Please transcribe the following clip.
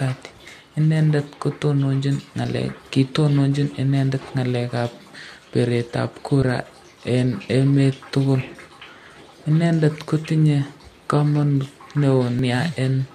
inendet ko kitononchin ngalekab biretab kura eng emet tukul, inendet kotinye kamanut neonia eng